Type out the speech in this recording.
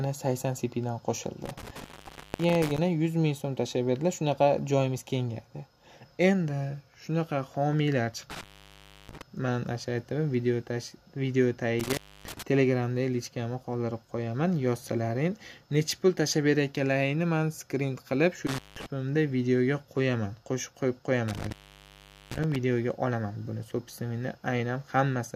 yana sakson sepidan qo'shildi yuz ming so'm tashlab berdilar shunaqa joyimiz kengaydi endi shunaqa homiylar chiqib man o'sha aytdimi video video tagiga telegramda lichkamni qoldirib qo'yaman yozsalaring necha pul tashlab berayotganlaringni man skrin qilib shu youtubeimda videoga qo'yaman qo'shib qo'yib qo'yaman videoga olaman buni собственныйni aynan hammasini